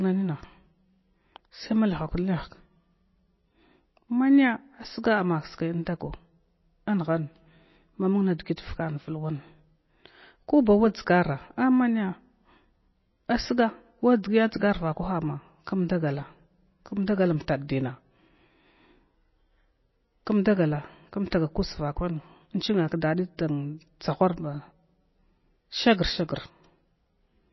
nina sai ma lihakut lihga, mana asga amma kskai nndagala anha mamung ndgt vakan vuluwa, kobau wadʒgara amma asga wadgi vakwah amma kumdagala kum dagal unta dina kum dagala km tagakusuakwahi inching kdadi dtsaghar ba shagr shagr,